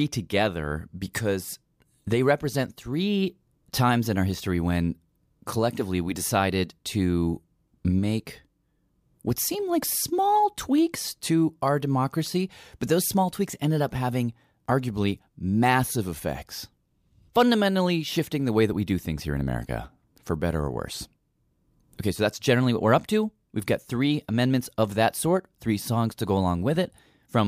together because they represent three times in our history when collectively we decided to make what seemed like small tweaks to our democracy, but those small tweaks ended up having arguably massive effects, fundamentally shifting the way that we do things here in America, for better or worse. Okay, so that's generally what we're up to. We've got three amendments of that sort, three songs to go along with it from